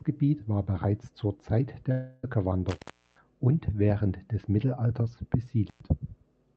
Ortsgebiet war bereits zur Zeit der Völkerwanderung und während des Mittelalters besiedelt.